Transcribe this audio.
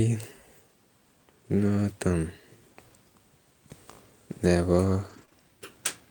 noton nebo